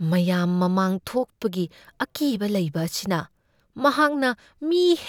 ꯃꯌꯥꯝ ꯃꯃꯥꯡ ꯊꯣꯛꯄꯒꯤ ꯑꯀꯤꯕ ꯂꯩꯕ ꯑꯁꯤꯅ ꯃꯍꯥꯛꯅ ꯃꯤ